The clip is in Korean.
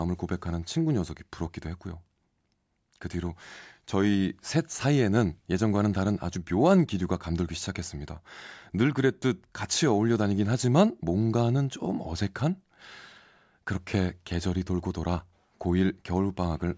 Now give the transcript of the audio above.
마음을 고백하는 친구 녀석이 부럽기도 했고요. 그 뒤로 저희 셋 사이에는 예전과는 다른 아주 묘한 기류가 감돌기 시작했습니다. 늘 그랬듯 같이 어울려 다니긴 하지만 뭔가는 좀 어색한? 그렇게 계절이 돌고 돌아 고1 겨울방학을